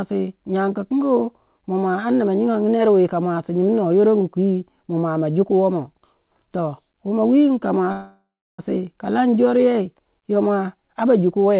muasi nyan kikangu mua ma amna mo mua ma nyinga nerwu yika muasi nyimnou yorongoku kwi mua ma ma juku womoh, toh womoh wi inko muasi ka lan joryei yo mua ara ba juku woyou